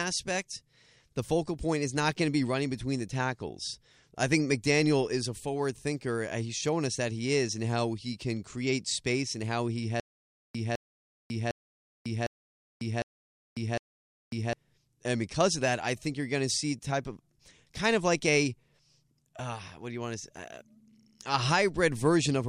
aspect. The focal point is not going to be running between the tackles. I think McDaniel is a forward thinker. Uh, he's shown us that he is and how he can create space and how he has And because of that, I think you're going to see type of kind of like a uh, what do you want to say? Uh, a hybrid version of a